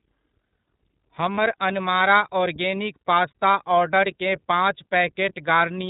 हमर अनमारा organic pasta ऑर्डरकेँ पाँच पैकेट गार्नियर